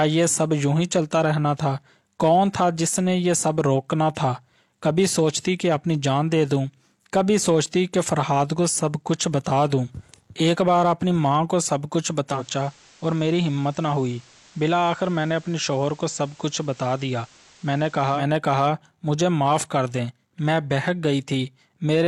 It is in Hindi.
ये सब यूं ही चलता रहना था कौन था जिसने ये सब रोकना था कभी सोचती कि अपनी जान दे दूं, कभी सोचती कि फरहाद को सब कुछ बता दूं। एक बार अपनी माँ को सब कुछ बताने का सोचा और मेरी हिम्मत ना हुई बिला आखिर मैंने अपने शोहर को सब कुछ बता दिया मैंने कहा मुझे माफ़ कर दें मैं बहक गई थी मेरे